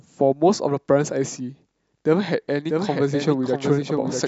for most of the parents I see they had any conversation with their children about sex